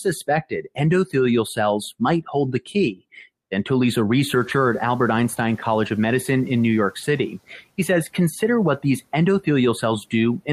suspected endothelial cells might hold the key. Santulli's a researcher at Albert Einstein College of Medicine in New York City. He says, consider what these endothelial cells do in